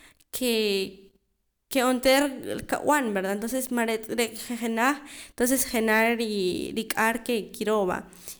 ke ke onteera qab'an verdad entonces mare'ta re'ka je' jenaj entonces jenaj rik'ar ke kiroo va